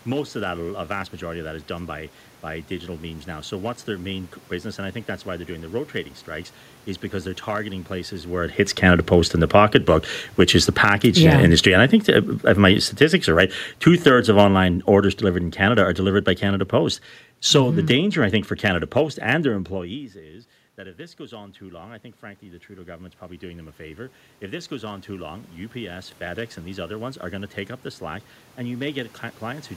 most of that, a vast majority of that, is done by by digital means now. So what's their main business? And I think that's why they're doing the road trading strikes is because they're targeting places where it hits Canada Post in the pocketbook, which is the package uh, yeah. industry. And I think uh, if my statistics are right, two thirds of online orders delivered in Canada are delivered by Canada Post. So mm-hmm. the danger, I think, for Canada Post and their employees is that if this goes on too long, I think, frankly, the Trudeau government's probably doing them a favor. If this goes on too long, UPS, FedEx, and these other ones are going to take up the slack, and you may get clients who